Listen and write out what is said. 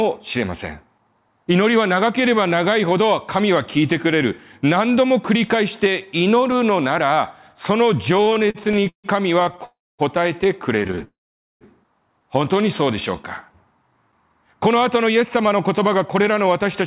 もしれません。祈りは長ければ長いほど神は聞いてくれる。何度も繰り返して祈るのなら、その情熱に神は応えてくれる。本当にそうでしょうかこの後のイエス様の言葉がこれらの私た